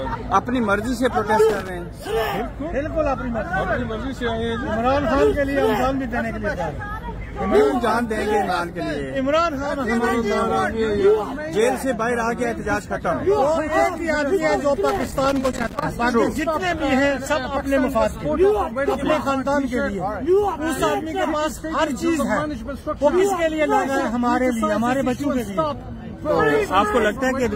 अपनी मर्जी से प्रोटेस्ट कर रहे हैं बिल्कुल अपनी मर्जी से आए इमरान खान के लिए हम भी देने के लिए इमरान जान देंगे इमरान के लिए इमरान खान जेल से बाहर आके एहतजाज खत्म जो पाकिस्तान को चाहता है जितने भी हैं सब अपने मुफाद के अपने खानदान के लिए उस आदमी के पास हर चीज है वो के लिए लगा है हमारे लिए हमारे बच्चों के लिए तो आपको लगता है कि